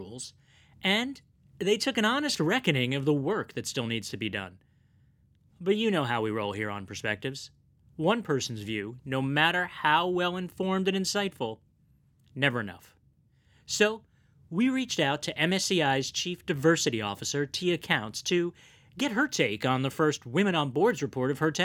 rules, and they took an honest reckoning of the work that still needs to be done. But you know how we roll here on Perspectives. One person's view, no matter how well informed and insightful, never enough. So, we reached out to MSCI's Chief Diversity Officer, Tia Counts, to get her take on the first Women on Boards report of her